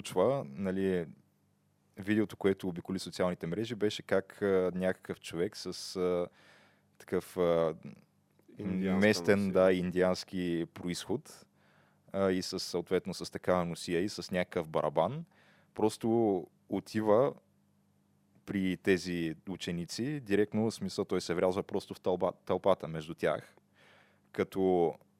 случва, нали, видеото, което обиколи социалните мрежи, беше как а, някакъв човек с а, такъв а, местен, да, индиански происход, а, и с, съответно с такава носия и с някакъв барабан, просто отива при тези ученици, директно в смисъл той се е врязва просто в тълба, тълпата между тях. Като